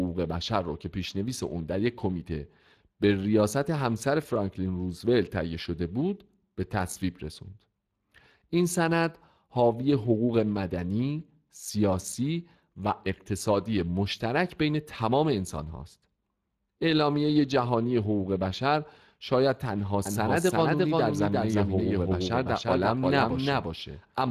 حقوق بشر را که پیشنویس اون در یک کمیته به ریاست همسر فرانکلین روزولت تهیه شده بود به تصویب رسوند این سند حاوی حقوق مدنی، سیاسی و اقتصادی مشترک بین تمام انسان هاست. اعلامیه جهانی حقوق بشر شاید تنها سند قانونی در زمینه حقوق بشر در عالم نباشه اما